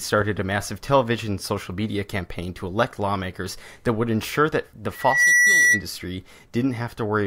started a massive television and social media campaign to elect lawmakers that would ensure that the fossil fuel industry didn't have to worry